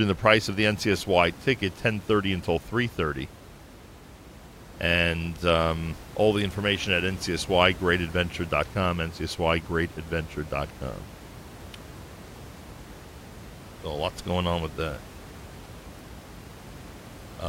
in the price of the NCSY ticket, 10:30 until 3:30. And um, all the information at ncsygreatadventure.com, ncsygreatadventure.com. So lots going on with that.